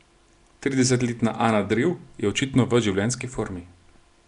Tridesetletna Ana Drev je očitno v življenjski formi.